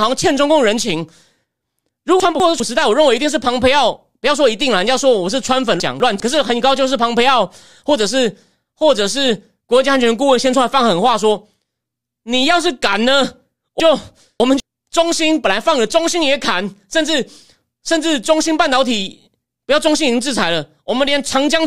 好像欠中共人情。如果是川普时代，我认为一定是庞培奥，不要说一定啦，你要说我是川粉乱讲。可是很高就是庞培奥，或者是或者是国家安全顾问先出来放狠话说，你要是敢呢，我们就中心本来放了中心也砍，甚至甚至中心半导体不要中心已经制裁了，我们连长江